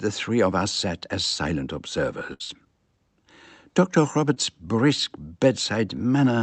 the three of us sat as silent observers. Dr. Roberts' brisk bedside manner